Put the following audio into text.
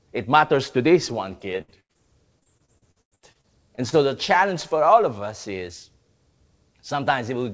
It matters to this one kid. And so the challenge for all of us is sometimes if we